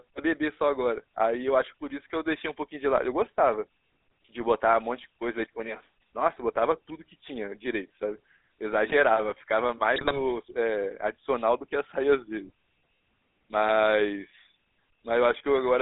a beber só agora. Aí eu acho por isso que eu deixei um pouquinho de lado. Eu gostava de botar um monte de coisa, leite condensado. Nossa, eu botava tudo que tinha direito, sabe? Exagerava, ficava mais o é, adicional do que açaí às vezes. Mas, mas eu acho que eu, agora